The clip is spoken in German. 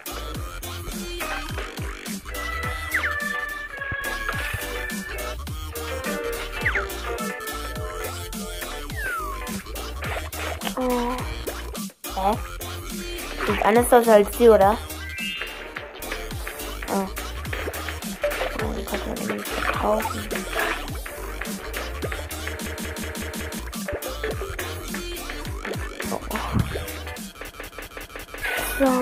Oh. Und eines das halt sie, oder? Oh. Oh, die kann man nicht verkaufen. Oh. So.